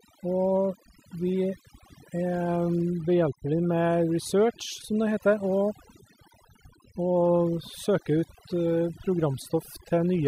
Og vi er behjelpelig med research, som det heter, og og søker ut programstoff til nye